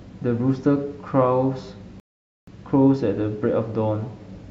the rooster clouds crows at the break of dawn